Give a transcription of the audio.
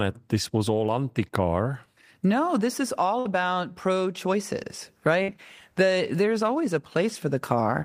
this was all anti car? No, this is all about pro choices, right? The, there's always a place for the car.